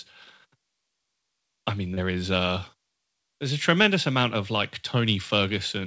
I mean, there is a there's a tremendous amount of like Tony Ferguson